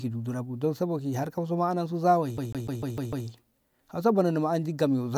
ki burabu don saboda ki har kauso ma anan su zawayi har so bonanno hanandi gam yo